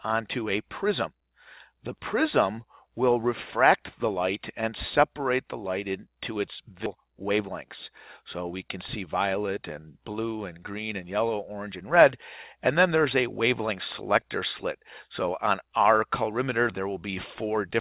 onto a prism. The prism will refract the light and separate the light into its visible wavelengths. So we can see violet and blue and green and yellow, orange and red. And then there's a wavelength selector slit. So on our colorimeter, there will be four